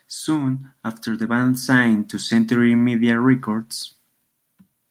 Soon after the band signed to Century Media Records.